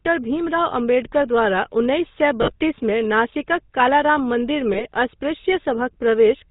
भीमराव अम्बेडकर द्वारा उन्नैस सए बत्तीसमे नाशिकक कालाराम मन्दिरमे अस्पृश्यसभक प्रवेश